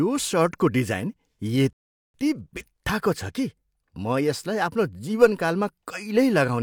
यो सर्टको डिजाइन यति बित्थाको छ कि म यसलाई आफ्नो जीवनकालमा कहिल्यै लगाउने